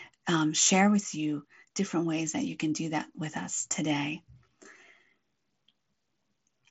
um, share with you different ways that you can do that with us today.